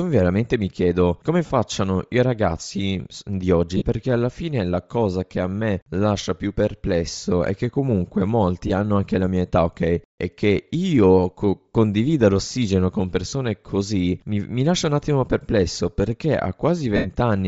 veramente mi chiedo come facciano i ragazzi di oggi, perché alla fine la cosa cosa che a me lascia più perplesso è che comunque molti hanno anche la mia età, ok? E che io co- condivida l'ossigeno con persone così mi, mi lascia un attimo perplesso perché a quasi 20 anni,